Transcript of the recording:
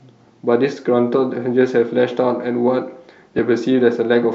but disgruntled passengers have lashed out at what they perceived as A lack